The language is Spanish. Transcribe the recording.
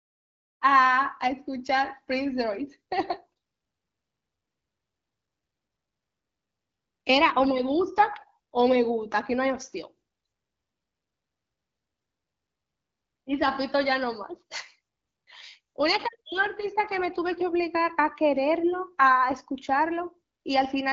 obligarte a, a escuchar Prince Royce. Era o me gusta o me gusta, aquí no hay opción. Y Zapito ya no más. Una can- un artista que me tuve que obligar a quererlo, a escucharlo, y al final